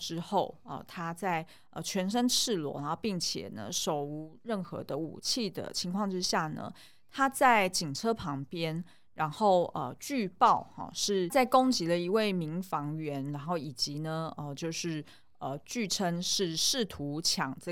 之后啊，他在呃全身赤裸，然后并且呢手无任何的武器的情况之下呢，他在警车旁边，然后呃据报哈是在攻击了一位民房员，然后以及呢呃就是。呃，据称是试图抢这